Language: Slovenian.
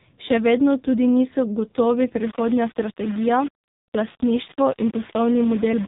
Še vedno tudi niso gotovi prihodnja strategija, lastništvo in poslovni model